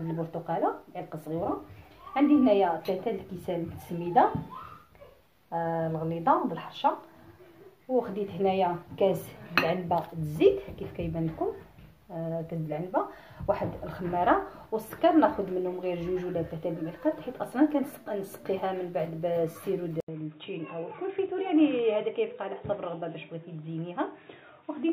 البرتقاله علقه صغيره عندي هنايا ثلاثه الكيسان السميده آه الغليظه بالحرشه وخديت هنايا كاس العلبه الزيت كيف كيبان لكم كاس آه، العنبه واحد الخماره والسكر ناخذ منهم غير جوج ولا ثلاثه د الملقات حيت اصلا كنسقيها من بعد بالسيرو التشين او الكونفيتور يعني هذا كيبقى على حسب الرغبه باش بغيتي تزينيها وخديت